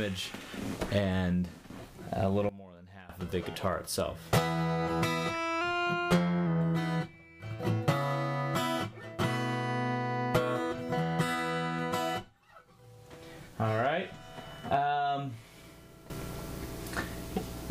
image and a little more than half of the guitar itself.